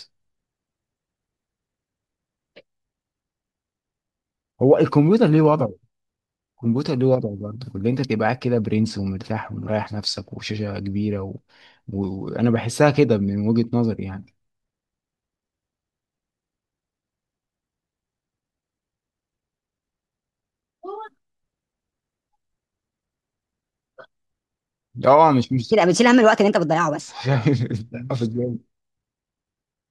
هو الكمبيوتر ليه وضعه الكمبيوتر ليه وضعه برضه اللي انت تبقى قاعد كده برنس ومرتاح ومريح نفسك وشاشة كبيرة و... و- وانا بحسها كده من وجهة نظري يعني اه مش مش بتشيل بتشيل هم الوقت اللي انت بتضيعه بس بتضيعه في الجيم